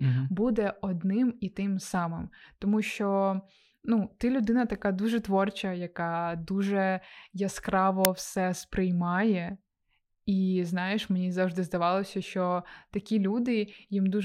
угу. буде одним і тим самим. Тому що ну, ти людина така дуже творча, яка дуже яскраво все сприймає. І знаєш, мені завжди здавалося, що такі люди, їм дуже